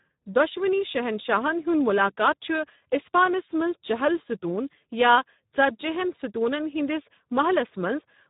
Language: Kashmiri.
دۄشوٕنی شہنشاہَن ہُند مُلاقات چُھَ اِصفانس منز چہل سوتوٗن یا ژتجیہن ستوُنن ہندِس محلس منز